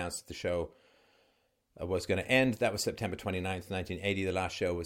announced the show uh, was going to end. That was September 29th, 1980. The last show was